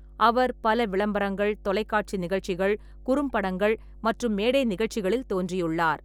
அவர் பல விளம்பரங்கள், தொலைக்காட்சி நிகழ்ச்சிகள், குறும்படங்கள் மற்றும் மேடை நிகழ்ச்சிகளில் தோன்றியுள்ளார்.